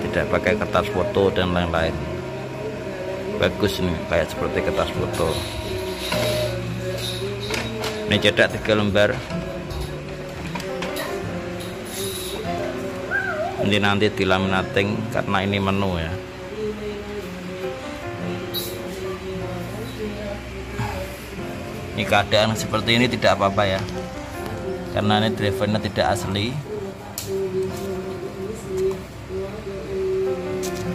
tidak pakai kertas foto dan lain-lain bagus nih kayak seperti kertas foto ini cetak tiga lembar ini nanti dilaminating karena ini menu ya ini keadaan seperti ini tidak apa-apa ya karena ini drivernya tidak asli